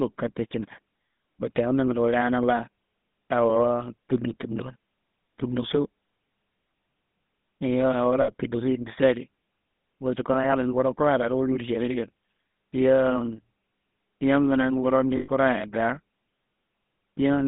katte kinta, wote adi nangando woleana laa awowo tullo, tullo, tulloso, yowo awo laa tulloso, indiso adi, wote kuna yammi nguro kuraro daa woli woli ceredi kada. Yowo yam kuna nguronde kuraya daa̧, yam